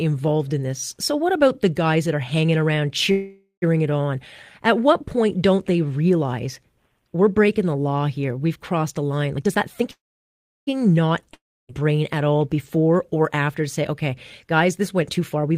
involved in this, so what about the guys that are hanging around cheering it on? At what point don't they realize we're breaking the law here. We've crossed a line. Like, does that thinking not brain at all before or after to say, okay, guys, this went too far. We've